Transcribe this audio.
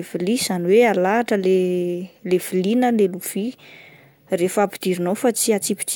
vilia izany hoe alahatra ilay vilia na le lovia rehefa ampidirina ao fa tsy atsipitsipy